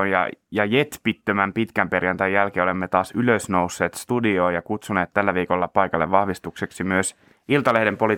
ja, ja Jetpittömän pitkän perjantain jälkeen olemme taas ylösnousseet studioon ja kutsuneet tällä viikolla paikalle vahvistukseksi myös Iltalehden